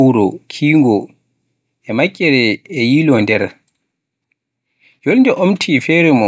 woru kingo e matkere e yilo nder. Yolnde omti fere mum,